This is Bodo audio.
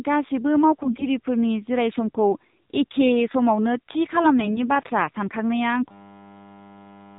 गासिबो मावख'गिरिफोरनि जिरायसमखौ एखे समावनो थि खालामनायनि बाथ्रा सानखांनाया आंखौ